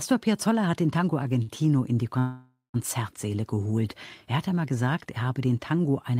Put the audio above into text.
Astor Piazzolla hat den Tango Argentino in die Konzertsäle geholt. Er hat einmal gesagt, er habe den Tango einer